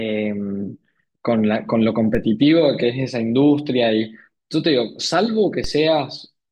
eh, con la, con lo competitivo que es esa industria y yo te digo, salvo que seas